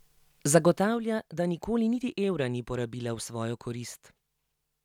Zagotavlja, da nikoli niti evra ni porabila v svojo korist.